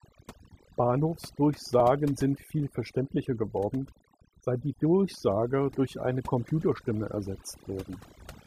Bahnhofsdurchsagen sind viel verständlicher geworden, seit die Durchsager durch eine Computerstimme ersetzt wurden.